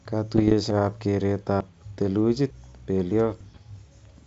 Katuyeshekab keret ab thelujit belyot